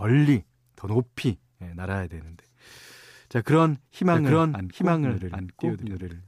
멀리 더 높이 예, 날아야 되는데 자 그런 희망을 안고 이 노래를 띄워드립니다.